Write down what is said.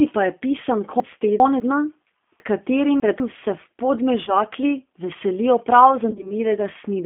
pa je pisan konec tedna, pred katerim se v Podmežakli veselijo prav zanimivega